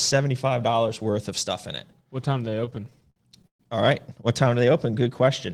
$75 worth of stuff in it. What time do they open? All right. What time do they open? Good question.